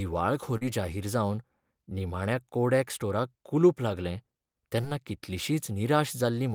दिवाळखोरी जाहीर जावन निमाण्या कोडॅक स्टोराक कुलूप लागलें तेन्ना कितलिशींच निराश जाल्लीं